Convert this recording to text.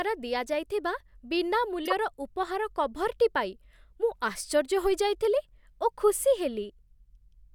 ଦ୍ୱାରା ଦିଆଯାଇଥିବା ବିନାମୂଲ୍ୟର ଉପହାର କଭର୍‌ଟି ପାଇ ମୁଁ ଆଶ୍ଚର୍ଯ୍ୟ ହୋଇଯାଇଥିଲି ଓ ଖୁସି ହେଲି